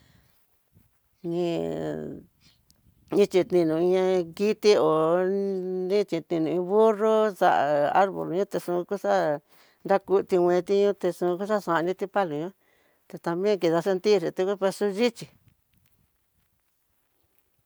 ñe nrichí tiño ñe kiti hó nrichi tini burro xa'á arbol yute xuyu xa'á nrakuti ngueti, nruku xa'a xaxaniti palo ñuan tetambien keda sentir xhiti paxu yichí.